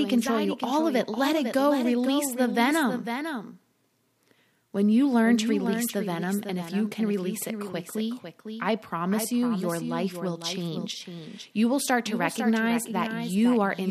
anxiety control you, all of it. Let it go. Release the venom. When you learn to release the venom, and if you can release it quickly, I promise you, your life will change. You will start to recognize that you